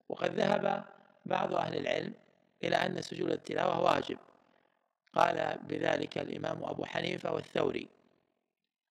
وقد ذهب بعض أهل العلم إلى أن سجود التلاوة واجب قال بذلك الإمام أبو حنيفة والثوري